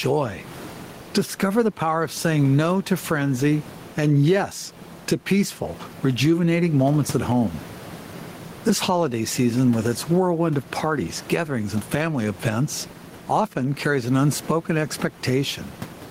joy. Discover the power of saying no to frenzy and yes to peaceful, rejuvenating moments at home. This holiday season, with its whirlwind of parties, gatherings, and family events, often carries an unspoken expectation